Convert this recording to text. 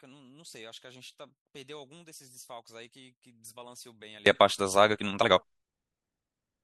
eu não, não sei, eu acho que a gente tá, perdeu algum desses desfalques aí que, que desbalanceou bem ali a parte da zaga, que não tá legal.